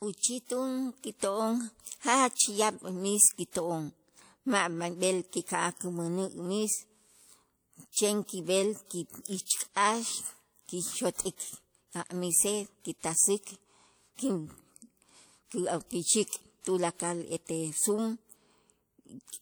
Uchitun kito'on jach yaab' miis kito'on, ma' b'el kika'aj kumänä' miis chen kib'el ki ich k'aax kixot'ik ajmiisej kitasik kixik' tulakal ete sum